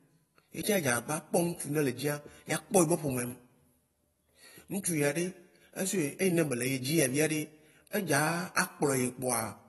etsã a dzagbagba kpɔ ŋtsu ne le dzia ya kpɔ ebe ƒome nu. Ŋtsu ya ɖe ene be le yidzi ya ɖe edza a kplɔe kpoa,